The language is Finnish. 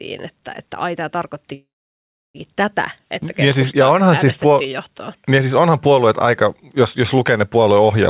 että, että ai tämä tarkoittikin tätä, että ja siis, ja onhan siis puol- johtoon. Ja siis onhan puolueet aika, jos, jos lukee ne puolueohjelmat,